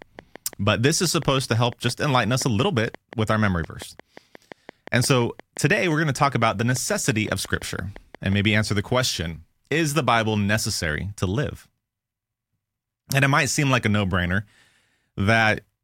But this is supposed to help just enlighten us a little bit with our memory verse. And so today we're going to talk about the necessity of Scripture and maybe answer the question is the Bible necessary to live? And it might seem like a no brainer that,